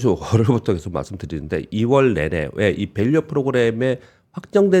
월요일부터 계속 말씀드리는데 2월 내내 왜 이 밸류 프로그램에 확정된